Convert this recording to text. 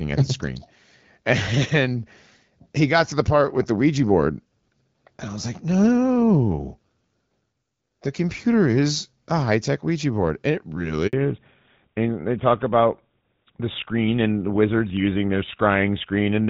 at the screen. and he got to the part with the Ouija board, and I was like, no, the computer is a high tech Ouija board. It really is. And they talk about the screen and the wizards using their scrying screen and